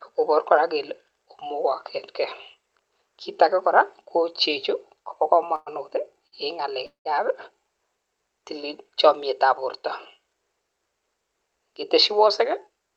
koboru Koraa kele imukoketgee. Kit ak Koraa ko chechuu Kobo komonut ti en ngale ab tilil chomietab borto. Keteshi wosiki kii